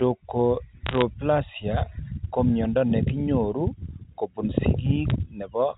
Pseudoachondroplasia ko mnyondo nekinyoru kobun sigiik nebo